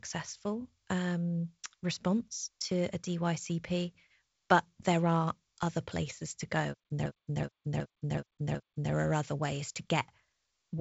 unsuccessful um, response to a DYCP, but there are other places to go. And there are other ways to get